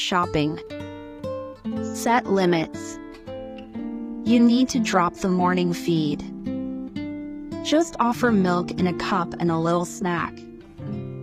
shopping. Set limits. You need to drop the morning feed. Just offer milk in a cup and a little snack.